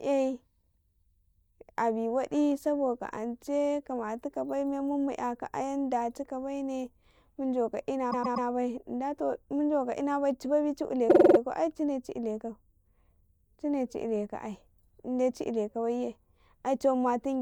mu'yai abi waɗi saboka ance kamatuka bai memmen mu ''yaka ayan dacika baine mu jauka ina bai se inda bai dici bebe ci uleka ai inde ci uleka baiye ai chowan ma